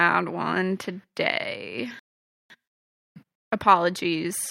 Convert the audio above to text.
sad one today. Apologies.